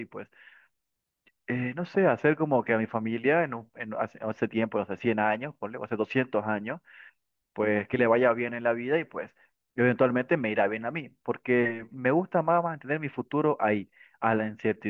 y pues eh, no sé, hacer como que a mi familia en, un- en hace, hace tiempo, hace 100 años, ponle, o hace 200 años, pues que le vaya bien en la vida y pues yo eventualmente me irá bien a mí, porque me gusta más mantener mi futuro ahí, a la incertidumbre